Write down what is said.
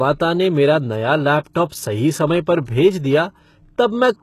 निर्माता ने मेरा नया लैपटॉप सही समय पर भेज दिया तब मैं